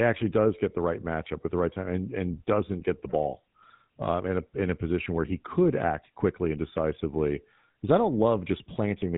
actually does get the right matchup with the right time and and doesn't get the ball um, in a in a position where he could act quickly and decisively. Because I don't love just planting the